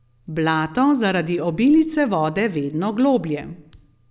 Blato zaradi obilice vode vedno globlje.